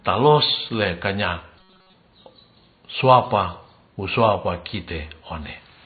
Talos le kanya su'apa wu sua'pa kite o'ne